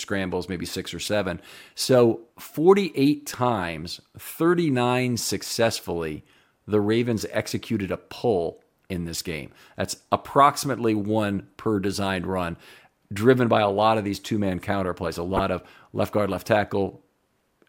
scrambles, maybe six or seven. So 48 times, 39 successfully, the Ravens executed a pull in this game. That's approximately one per designed run, driven by a lot of these two man counter plays, a lot of left guard, left tackle